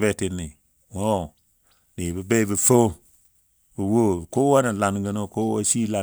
təbetini di bə bei bə fou bə wo kowa nən lan gəno kowa shii lan